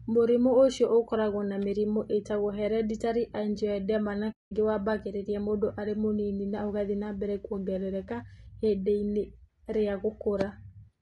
Mũrimũ ũcio ũkoragwo na mĩrimũ ĩtagwo hereditary angioedema na kaingĩ wambĩrĩria mũndũ arĩ mũnini na ũgathiĩ na mbere kuongerereka ihinda-inĩ rĩa gũkũra.